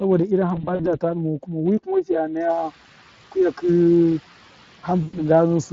saboda irin hamba tuda ta dṫmau kuma wi kuma fiya naya kṫya kṫ hamba dṫnga